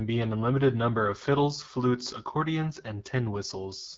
be an unlimited number of fiddles, flutes, accordions and tin whistles.